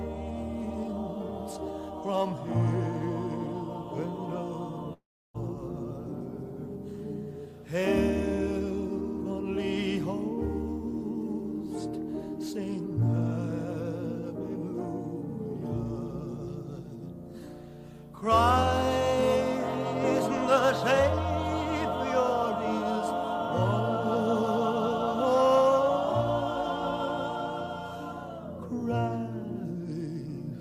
streams from heaven afar. Heavenly host sing hallelujah. Christ the Savior is born. right.